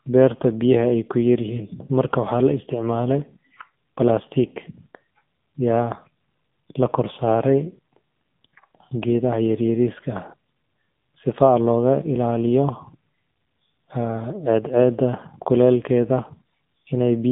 berta biyaha ay kuyaryihin marka waxa laistacmalay plastik ya lakorsaray, gedaha yaryariska sifa loga ilaliyo cad ceda kuleil keda inay